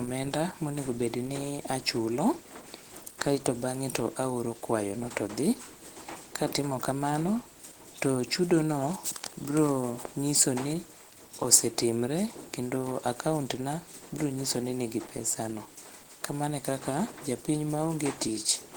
omenda monegobed ni achulo kaeto bang'e taoro kwayono to dhi. Katimo kamano to chudono brong'iso ni osetimre kendo akaontna brong'iso ni nigi pesano. Kamano e kaka japiny maonge tich